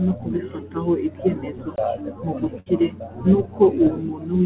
no kubifataho ibyemezo mu gukire nuko uwo muntu w